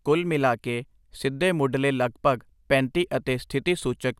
ਕੁੱਲ ਮਿਲਾ ਕੇ ਸਿੱਧੇ ਮੁੱਢਲੇ ਲਗਭਗ ਪੈਂਤੀ ਅਤੇ ਸਥਿਤੀ ਸੂਚਕ